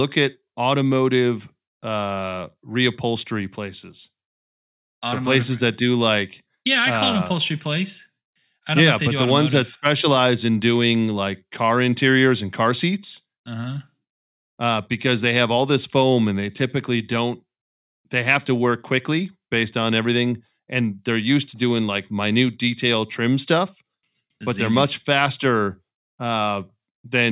Look at automotive uh, reupholstery places. Automotive. So places that do like. Yeah, I call uh, it upholstery place yeah, but the ones that specialize in doing like car interiors and car seats, uh-huh. uh, because they have all this foam and they typically don't. They have to work quickly based on everything, and they're used to doing like minute detail trim stuff, it's but they're much faster uh,